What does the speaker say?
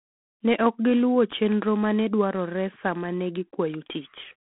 Ne ok giluw chenro ma ne dwarore sama ne gikwayo tich.